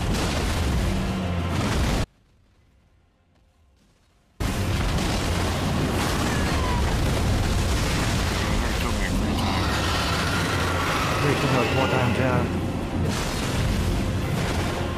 Three times, one time down.